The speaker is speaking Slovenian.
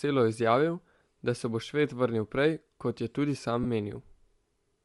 veselo izjavil, da se bo Šved vrnil prej, kot je tudi sam menil.